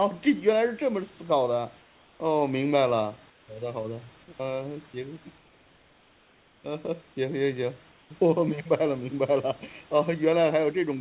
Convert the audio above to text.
哦，这原来是这么思考的。哦，明白了。好的，好的。嗯、行，呃，行行行，我明白了，明白了。哦，原来还有这种